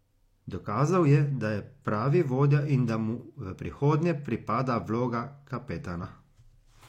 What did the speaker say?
Dokazal je, da je pravi vodja in da mu v prihodnje pripada vloga kapetana.